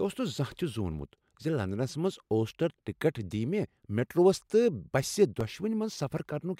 اوس نہٕ زانٛہہ تہ زونمٗت ز لندنس منٛز اوسٹر ٹکٹ دیہ مےٚ میٹروہس تہٕ بسہِ دۄشوٕنۍ منٛز سفر کرنٗک